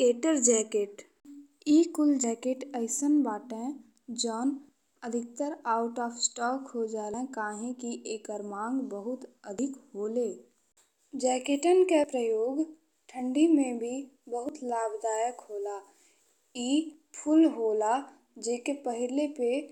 Aviator jacket. ए कुल jacket अइसन बाटे जौन अधिकतर आउट ऑफ स्टॉक हो जाले काहेकि एकर मांग बहुत अधिक होला। जैकेटन के प्रयोग ठंडी में भी बहुत लाभदायक होला। ए फूल होला जेके पहिरले पे